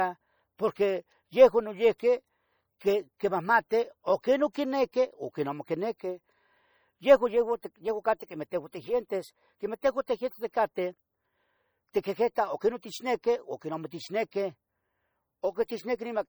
porque yehuon noyihqui, qui- quimahmatih, uquinun quineque,. uquinun amo quinequeh Yehuon- yehuon- yehuon cateh quemeh tehuon tiguientes,. quemeh tehuan tiguientes ticateh. Tiquihguita aquinun tichneque, uquinun amo tichneque Oquitechneque niman,